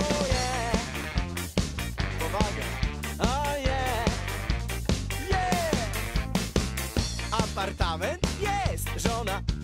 apartament jest Żona,